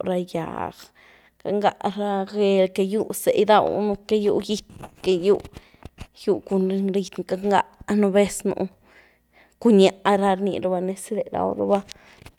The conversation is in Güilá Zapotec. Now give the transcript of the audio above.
ra gýag, ngáh-ngáh ra, géhl que gýw zé’h gydawnu, que gýw gít, que gýw gúw cun ra gít ngáh-ngáh, nú vez nú cuniá’h rni rabá nez ré raw rabá,